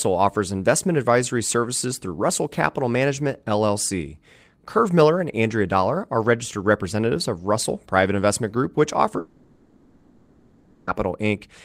offers investment advisory services through Russell Capital Management, LLC. Curve Miller and Andrea Dollar are registered representatives of Russell Private Investment Group, which offers Capital Inc.